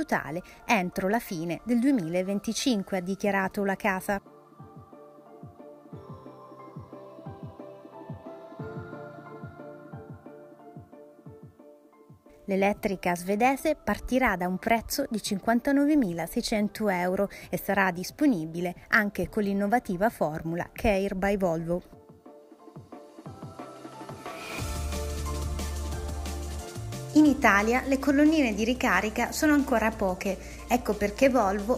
totale entro la fine del 2025, ha dichiarato la casa. L'elettrica svedese partirà da un prezzo di 59.600 euro e sarà disponibile anche con l'innovativa formula Care by Volvo. In Italia le colonnine di ricarica sono ancora poche, ecco perché Volvo